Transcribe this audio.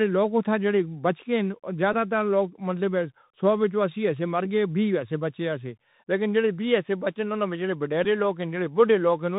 زیادہ تر۔ لیکن تھوڑی بیسے بچے نو نے بُڈھے لوگ